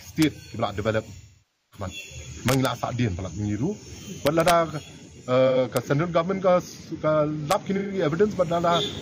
stit ke la develop ke mangi la sa din pala ni ru but la da ka central government ka ka lab kini ni evidence but la da